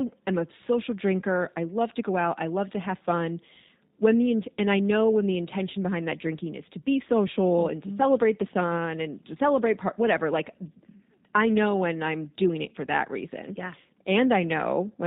am a social drinker. I love to go out. I love to have fun. When the in- and I know when the intention behind that drinking is to be social mm-hmm. and to mm-hmm. celebrate the sun and to celebrate part whatever like I know when I'm doing it for that reason. Yeah. And I know when